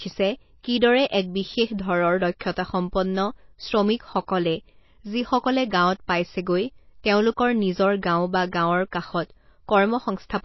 দেখিছে, কিদৰে এক বিশেষ ধৰঁৰ দক্ষতাসম্পন্ন শ্ৰমিকসকলে, যিসকলে গাঁৱত পাইছেগৈ, তেওঁলোকৰ নিজৰ গাঁও বা গাঁৱৰ কাষত কৰ্মসংস্থাপনৰ